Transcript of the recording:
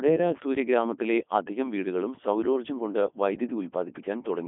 മൊഢേര സൂര്യഗ്രാമത്തിലെ അധികം വീടുകളും സൗരോർജ്ജം കൊണ്ട് വൈദ്യുതി ഉത്പാദിപ്പിക്കാൻ